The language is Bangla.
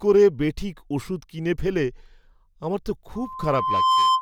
করে বেঠিক ওষুধ কিনে ফেলে আমার তো খুব খারাপ লাগছে।